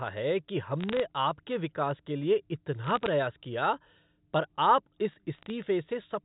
है कि हमने आपके विकास के लिए इतना प्रयास किया पर आप इस इस्तीफे से सब